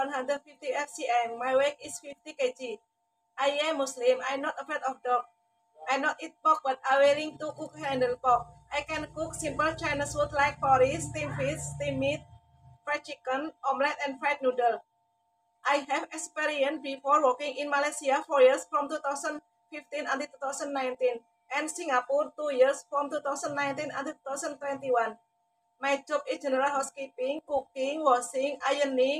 150 cm. My weight is 50 kg. I am Muslim. I'm not afraid of dog. I not eat pork, but I'm willing to cook handle pork. I can cook simple Chinese food like porridge, steamed fish, steamed meat, fried chicken, omelette, and fried noodle. I have experience before working in Malaysia four years from 2015 until 2019 and Singapore two years from 2019 until 2021. My job is general housekeeping, cooking, washing, ironing,